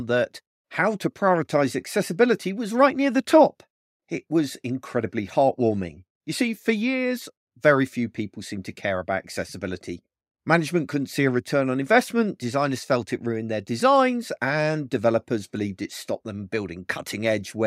that how to prioritize accessibility was right near the top. It was incredibly heartwarming. You see, for years, very few people seemed to care about accessibility. Management couldn't see a return on investment, designers felt it ruined their designs, and developers believed it stopped them building cutting edge web